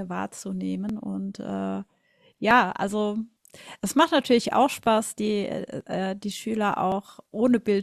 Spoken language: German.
wahrzunehmen und, äh, ja, also, es macht natürlich auch Spaß, die, äh, äh die Schüler auch ohne Bildschirm